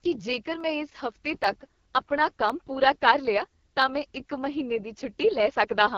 ਕੀ ਜੇਕਰ ਮੈਂ ਇਸ ਹਫ਼ਤੇ ਤੱਕ ਆਪਣਾ ਕੰਮ ਪੂਰਾ ਕਰ ਲਿਆ ਤਾਂ ਮੈਂ ਇੱਕ ਮਹੀਨੇ ਦੀ ਛੁੱਟੀ ਲੈ ਸਕਦਾ ਹਾਂ!